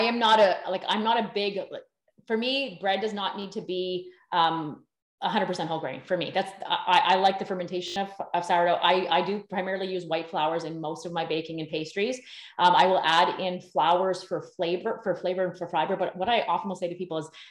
am not a, like, I'm not a big, for me, bread does not need to be, um, 100% whole grain for me. That's I, I like the fermentation of, of sourdough. I, I do primarily use white flours in most of my baking and pastries. Um, I will add in flours for flavor, for flavor and for fiber. But what I often will say to people is